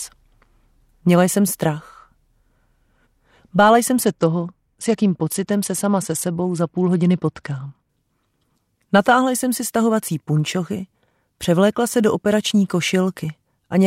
Měla jsem strach. Bála jsem se toho, s jakým pocitem se sama se sebou za půl hodiny potkám. Natáhla jsem si stahovací punčochy, převlékla se do operační košilky a